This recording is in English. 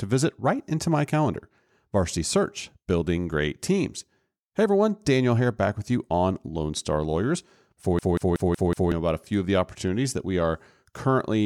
visit right into my calendar. Varsity Search, building great teams. Hey everyone, Daniel here back with you on Lone Star Lawyers. Before we you know about a few of the opportunities that we are currently